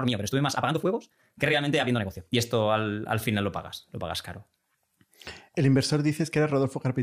mío, pero estuve más apagando fuegos que realmente abriendo negocio. Y esto al, final lo pagas, lo pagas caro. El inversor dices que era Rodolfo